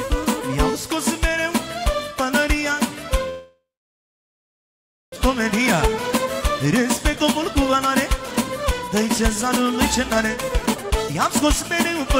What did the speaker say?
mi am scos mereu pălăria omenia Respect omul cu valoare Dă-i cezarului ce n-are mi am scos mereu